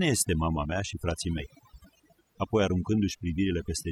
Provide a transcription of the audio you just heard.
este mama mea și frații mei? Apoi, aruncându-și privirile peste